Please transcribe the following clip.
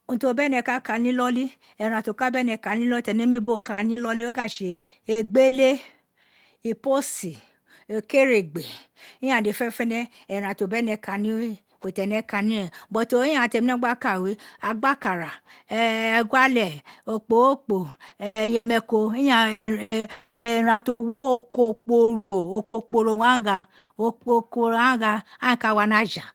urun ta o bene ka ka ni iloli eran ti o ka bene kani iloli tene nemi bo kani iloli ka tse egbele, iposi, ekeregbe ighan dede fenefene eran to bene kani bo tene ka ni ren, but ighan temi wino gba ka wi, agbakara eguale okpoghorokpo iferuriko ighan eran ti o wi oko kporo oko kporo wun aghun gha oko oko wan gha aghan ee ka wa ni aja